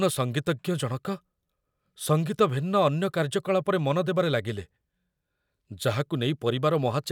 ସଙ୍ଗୀତଜ୍ଞ ଜଣକ ସଙ୍ଗୀତ ଭିନ୍ନ ଅନ୍ୟ କାର୍ଯ୍ୟକଳାପରେ ମନ ଦେବାରେ ଲାଗିଲେ, ଯାହାକୁ ନେଇ ପରିବାର